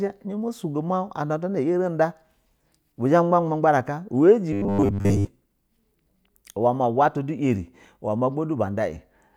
izha ma sugo mau nana iriɛ ada bina mama baraka, uwɛ jɛmɛ uwɛ bayɛ. Uwɛ ma uba ata du irɛ ma bada ini